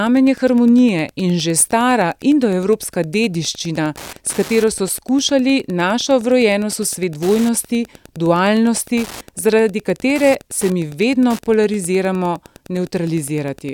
znamenje harmonije in že stara indoevropska dediščina, s katero so skušali našo vrojenost v svet dvojnosti, dualnosti, zaradi katere se mi vedno polariziramo, nevtralizirati.